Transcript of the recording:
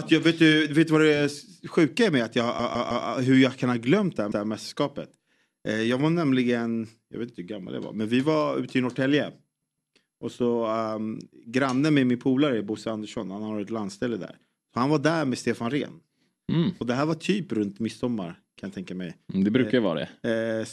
jag, vet, du, vet du vad det sjuka är med att jag, hur jag kan ha glömt det här mästerskapet? Eh, jag var nämligen, jag vet inte hur gammal jag var, men vi var ute i Norrtälje. Och så um, grannen med min polare Bosse Andersson, han har ett landställe där. han var där med Stefan Rehn. Mm. Och det här var typ runt midsommar kan jag tänka mig. Mm, det brukar ju eh, vara det. Eh,